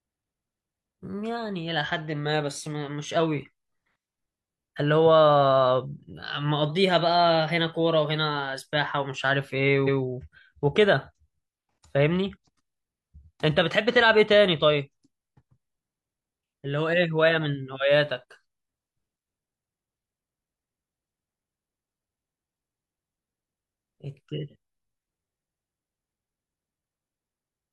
يعني الى حد ما بس م- مش قوي اللي هو مقضيها بقى هنا كوره وهنا سباحه ومش عارف ايه و... وكده فاهمني انت بتحب تلعب ايه تاني طيب اللي هو ايه هواية من هواياتك الت-